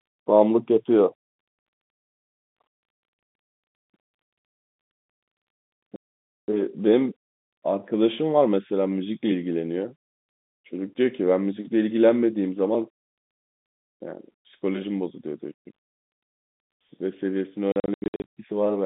Bağımlılık yapıyor. Ee, benim arkadaşım var mesela müzikle ilgileniyor. Çocuk diyor ki ben müzikle ilgilenmediğim zaman yani psikolojim bozuluyor diyor. Stres seviyesine önemli bir etkisi var